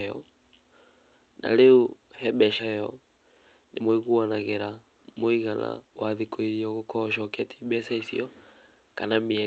na rĩu he mbeca ũkũheo nĩ mũiguanagĩra mũigana wa thikũ iria ũgũkorwo ũcoketie mbeca icio, kana mĩeri